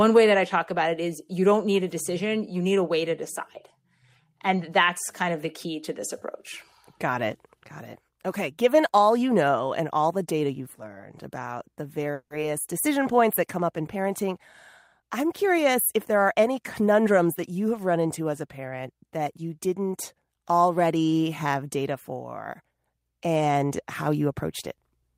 One way that I talk about it is you don't need a decision, you need a way to decide. And that's kind of the key to this approach. Got it. Got it. Okay, given all you know and all the data you've learned about the various decision points that come up in parenting, I'm curious if there are any conundrums that you have run into as a parent that you didn't already have data for and how you approached it.